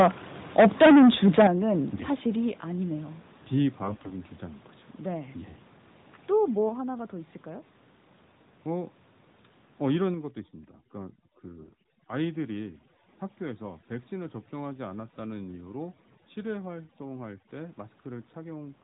없다는 주장은 예. 사실이 아니네요. 비과학적인 주장인 거죠. 네. 예. 또뭐 하나가 더 있을까요? 어, 어 이런 것도 있습니다. 그러니까 그 아이들이 학교에서 백신을 접종하지 않았다는 이유로 실외 활동할 때 마스크를